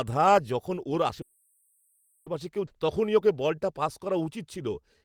গাধা! যখন ওর আশপাশে কেউ তখনই ওকে বলটা পাস করা উচিত ছিল।